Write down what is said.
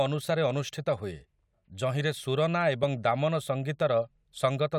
ଅନୁସାରେ ଅନୁଷ୍ଠିତ ହୁଏ, ଯହିଁରେ ସୁରନା ଏବଂ ଦାମନ ସଙ୍ଗୀତର ସଙ୍ଗତ